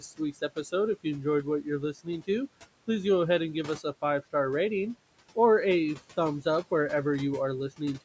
this week's episode. If you enjoyed what you're listening to, please go ahead and give us a five star rating or a thumbs up wherever you are listening